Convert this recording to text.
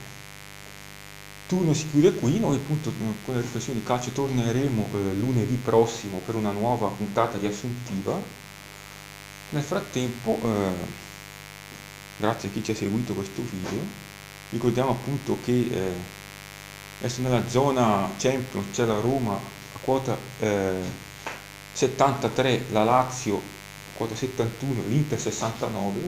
turno si chiude qui, noi appunto eh, con la riflessione di calcio torneremo eh, lunedì prossimo per una nuova puntata riassuntiva. Nel frattempo, eh, grazie a chi ci ha seguito questo video, ricordiamo appunto che eh, adesso nella zona Champions c'è la Roma a quota 73, eh, la Lazio a quota 71, l'Inter 69,